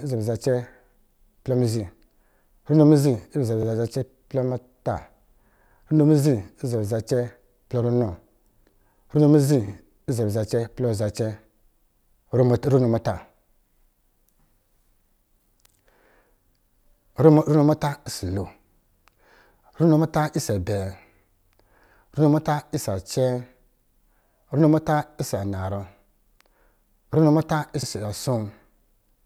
ɔsɔ̄ zabɛ zacɛ plɔ mizi, runo mizi ɔsɔ̄ zabɛ zacɛ plɔ muta, runo mizi ɔsɔ̄ zabɛ zacɛ plɔ runɔ, runo mizi ɔsɔ̄ zabɛ zacɛ plɔ zacɛ, runo muta, runo muta ɔsɔ̄ to, runo muta ɔsɔ̄ abɛɛ, runo muta ɔsɔ̄ acɛɛ, runo muta ɔsɔ̄ anarɔ, runo muta ɔsɔ̄ asoo,